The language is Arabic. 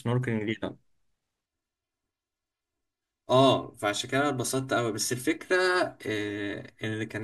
السنوركلينج دي لا اه فعشان كده انا اتبسطت قوي بس الفكره آه اللي